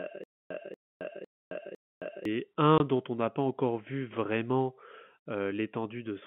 un dont on n'a pas encore vu vraiment euh, l'étendue de son